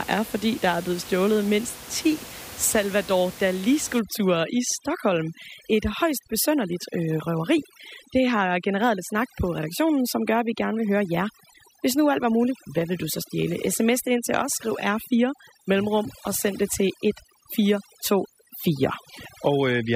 er, fordi der er blevet stjålet mindst 10 Salvador Dali-skulpturer i Stockholm. Et højst besønderligt øh, røveri. Det har genereret lidt snak på redaktionen, som gør, at vi gerne vil høre jer. Hvis nu alt var muligt, hvad vil du så stjæle? SMS det ind til os, skriv R4 mellemrum og send det til 1424. Og øh, vi